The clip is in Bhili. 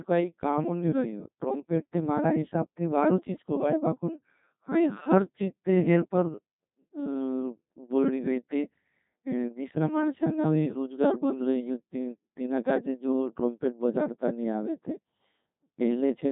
कामों नी रही हूँ। ट्रॉम्पेट ते मारा हिशाब ती वारू चीज कोई बाकून। हैं हर चीज ते हेर पर बोनी गईते। दिसरा मानसेन नावी रूजगार बंद रही हूँ। तीना काजे जो ट्रॉम्पेट बजाडता नी आवे थे। पहले